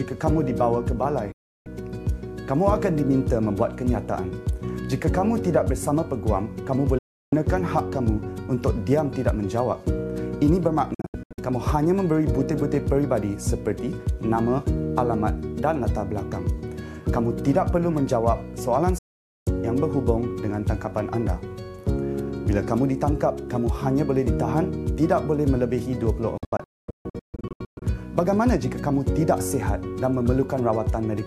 jika kamu dibawa ke balai? Kamu akan diminta membuat kenyataan. Jika kamu tidak bersama peguam, kamu boleh menggunakan hak kamu untuk diam tidak menjawab. Ini bermakna kamu hanya memberi butir-butir peribadi seperti nama, alamat dan latar belakang. Kamu tidak perlu menjawab soalan-soalan yang berhubung dengan tangkapan anda. Bila kamu ditangkap, kamu hanya boleh ditahan tidak boleh melebihi 24 jam. Bagaimana jika kamu tidak sihat dan memerlukan rawatan medical